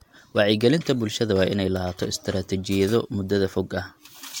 Wacyigelinta bulshada waa inay lahaato istiraatiijiyado muddada fog ah.